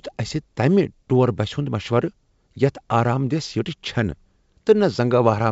اسہ تمہ ٹوٗر بسہ ہنٛد مشورٕ یتھ آرامدیہہ سیٖٹہٕ چھنہٕ تہٕ نہٕ زنگہٕ وہراونس